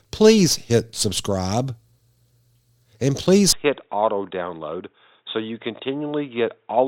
please hit subscribe and please hit auto download so you continually get all